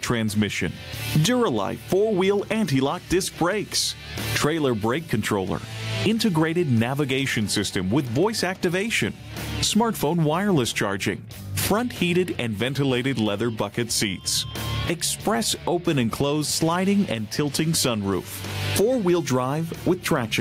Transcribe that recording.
transmission, Duralife four-wheel anti-lock disc brakes, trailer brake controller, integrated navigation system with voice activation, smartphone wireless charging, front heated and ventilated leather bucket seats, express open and close sliding and tilting sunroof, four-wheel drive with traction